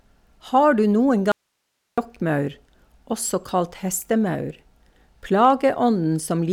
Har du noen stokkmaur, også kalt hestemaur, plageånden som